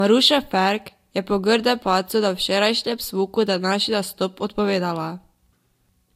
Maruša Ferk je po grdem padcu na včerajšnjem smuku današnji nastop odpovedala.